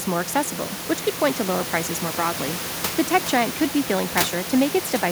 as more accessible, which could point to lower prices more broadly. The tech giant could be feeling pressure to make its devices